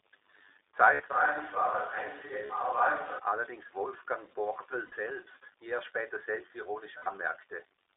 Zeitweilig war der einzige „Arbeiter“ allerdings Wolfgang Bordel selbst, wie er später selbstironisch anmerkte.